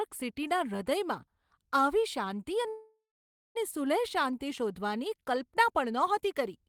સિટીના હૃદયમાં આવી શાંતિ અને સુલેહ શાંતિ શોધવાની કલ્પના પણ નહોતી કરી!